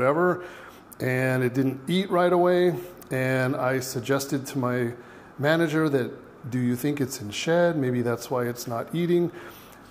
whatever. And it didn't eat right away. And I suggested to my manager that, do you think it's in shed? Maybe that's why it's not eating.